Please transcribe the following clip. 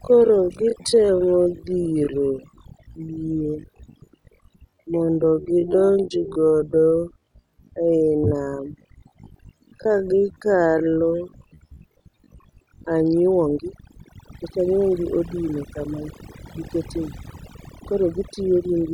koro gitemo dhiro yie. Mondo gidonj godo ei nam, ka gikalo anyuongi. Nikech anyuongi odino kama gikete yie, koro gitiyo gi